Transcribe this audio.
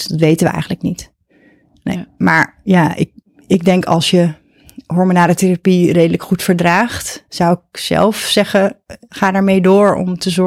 dat weten we eigenlijk niet. Nee. Maar ja, ik, ik denk als je hormonale therapie redelijk goed verdraagt, zou ik zelf zeggen, ga daarmee door om te